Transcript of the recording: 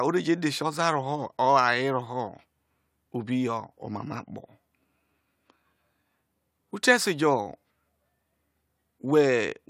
o re je dhese oza roho o̱ aye roho o bi yo omamo akpo? utese jo whe